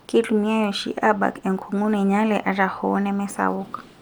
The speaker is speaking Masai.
keitumiyai oshi aabak enkungu nainyale ata hoo neme sapuk .